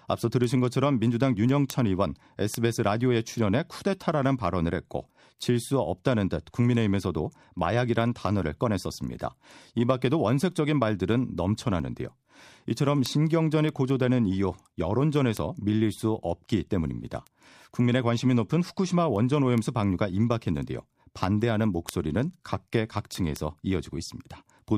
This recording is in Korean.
앞서 들으신 것처럼 민주당 윤영찬 의원 SBS 라디오에 출연해 쿠데타라는 발언을 했고 질 수 없다는 듯 국민의힘에서도 마약이란 단어를 꺼냈었습니다. 이 밖에도 원색적인 말들은 넘쳐나는데요. 이처럼 신경전이 고조되는 이유 여론전에서 밀릴 수 없기 때문입니다. 국민의 관심이 높은 후쿠시마 원전 오염수 방류가 임박했는데요. 반대하는 목소리는 각계 각층에서 이어지고 있습니다. 보도에